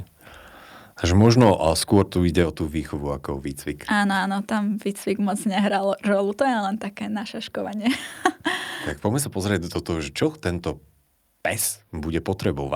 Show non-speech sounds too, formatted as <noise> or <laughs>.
Až možno a skôr tu ide o tú výchovu ako o výcvik. Áno, áno, tam výcvik moc nehral rolu, to je len také našaškovanie. <laughs> tak poďme sa pozrieť do toho, že čo tento pes bude potrebovať